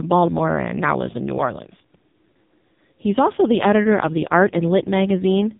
in Baltimore and now lives in New Orleans. He's also the editor of the art and lit magazine